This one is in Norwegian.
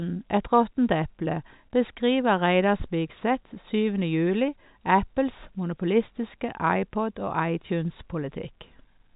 "Et råttent eple" beskriver Reidar Spigseth 7. juli Apples monopolistiske iPod- og iTunes-politikk.